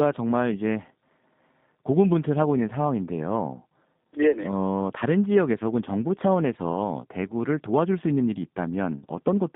정말 이제 고군분투하고 있는 상황인데요. 네네. 어, 다른 지역에서 혹은 정부 차원에서 대구를 도와줄 수 있는 일이 있다면 어떤 것들이